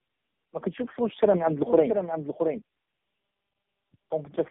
ما كتشوفش واش شرا من عند الاخرين دونك انت في